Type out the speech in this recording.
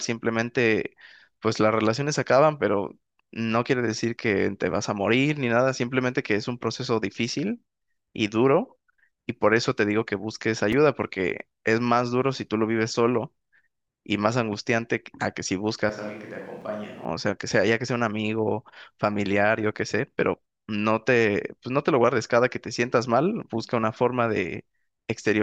simplemente, pues las relaciones acaban, pero no quiere decir que te vas a morir ni nada, simplemente que es un proceso difícil y duro, y por eso te digo que busques ayuda, porque es más duro si tú lo vives solo y más angustiante que- a que si buscas a alguien que te acompañe, ¿no? O sea, que sea, ya que sea un amigo, familiar, yo qué sé, pero no te, pues no te lo guardes cada que te sientas mal, busca una forma de